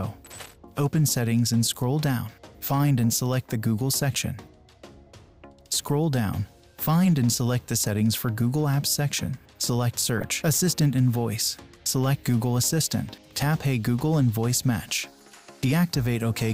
Open Settings and scroll down. Find and select the Google section. Scroll down. Find and select the Settings for Google Apps section. Select Search, Assistant and Voice. Select Google Assistant. Tap Hey Google and Voice Match. Deactivate OK